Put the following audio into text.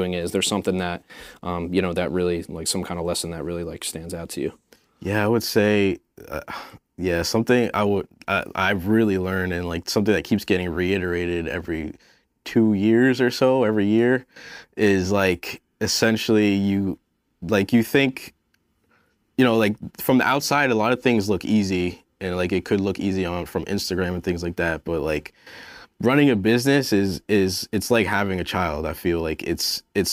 doing it is there something that um, you know that really like some kind of lesson that really like stands out to you yeah i would say uh, yeah something i would I, i've really learned and like something that keeps getting reiterated every two years or so every year is like essentially you like you think you know, like from the outside, a lot of things look easy, and like it could look easy on from Instagram and things like that. But like running a business is is it's like having a child. I feel like it's it's